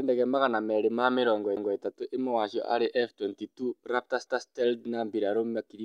ndege magana merĩ ma mĩrongo ĩtatũ, ĩmwe wa cĩo arĩ F-22 Raptor stealth na birarũ makiri